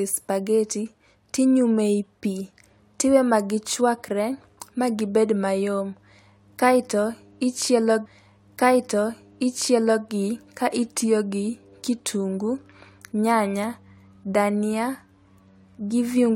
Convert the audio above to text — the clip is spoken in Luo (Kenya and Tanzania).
e supageti tinyume pi tiwe magi chuakre magi bed mayom kae to ichielo gi ka itiyo gi kitungu nyanya dhania gi viuongo